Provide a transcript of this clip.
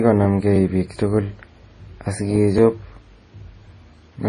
konamkei bik tugul asikechop